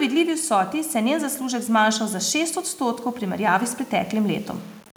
zavidljivi vsoti, se je njen zaslužek zmanjšal za šest odstotkov v primerjavi s preteklim letom.